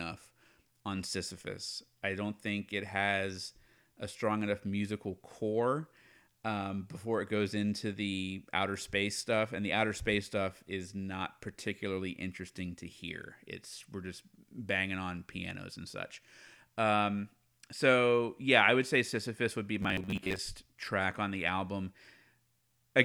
enough on Sisyphus. I don't think it has a strong enough musical core um, before it goes into the outer space stuff, and the outer space stuff is not particularly interesting to hear. It's we're just banging on pianos and such. Um, so yeah, I would say Sisyphus would be my weakest track on the album.